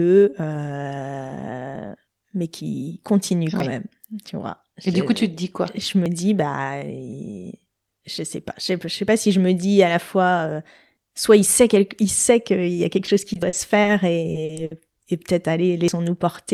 que. Euh, mais qui continue quand même, tu vois. Et du coup, tu te dis quoi Je me dis, bah, je sais pas. Je sais, pas si je me dis à la fois, euh, soit il sait, sait qu'il y a quelque chose qui doit se faire et, peut-être aller laissons-nous porter.